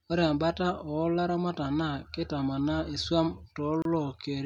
ore embata oo laramatak naa keitamanaa iswam too lokerin